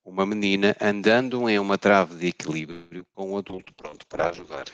Uma menina andando em uma trave de equilíbrio com um adulto pronto para ajudar